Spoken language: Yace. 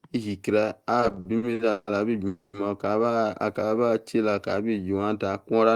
akun ora